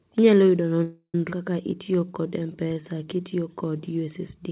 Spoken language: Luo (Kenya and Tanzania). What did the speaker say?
inyalo yudo nonro kaka itiyo kod mpesa kityo kod USSD